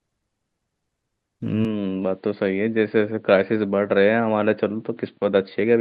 हम्म बात तो सही है जैसे जैसे क्राइसिस बढ़ रहे हैं हमारा चलो तो किस्मत अच्छी है कि अभी